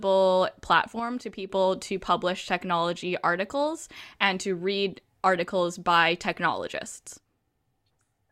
platform to people to publish technology articles and to read articles by technologists.